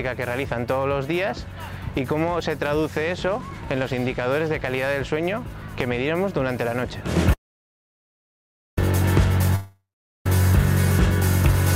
que realizan todos los días y cómo se traduce eso en los indicadores de calidad del sueño que mediremos durante la noche.